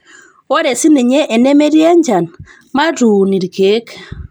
ore sininye enemetii nchan matuuumn ilkeek